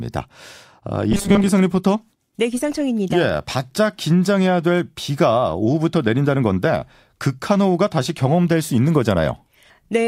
아, 이수경 기상 리포터. 네, 기상청입니다. 예, 바짝 긴장해야 될 비가 오후부터 내린다는 건데 극한호우가 다시 경험될 수 있는 거잖아요.